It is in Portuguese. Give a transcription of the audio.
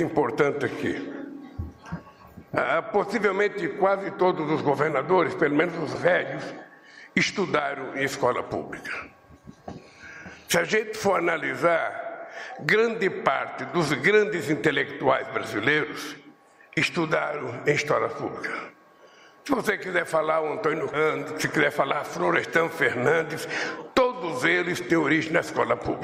importante aqui. Ah, possivelmente quase todos os governadores, pelo menos os velhos, estudaram em escola pública. Se a gente for analisar, grande parte dos grandes intelectuais brasileiros estudaram em história pública. Se você quiser falar o Antônio Cândido, se quiser falar Florestan Fernandes, todos eles têm origem na escola